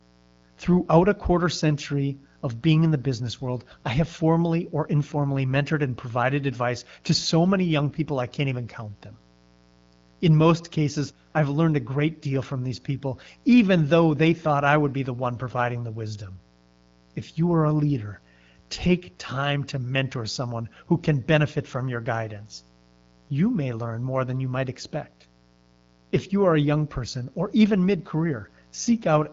Throughout a quarter century, of being in the business world, I have formally or informally mentored and provided advice to so many young people I can't even count them. In most cases, I've learned a great deal from these people, even though they thought I would be the one providing the wisdom. If you are a leader, take time to mentor someone who can benefit from your guidance. You may learn more than you might expect. If you are a young person or even mid career, seek out